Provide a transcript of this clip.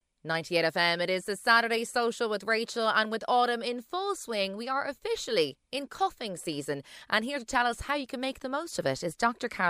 98 FM, it is the Saturday Social with Rachael, and with autumn in full swing, we are officially in cuffing season. And here to tell us how you can make the most of it is Dr. Caroline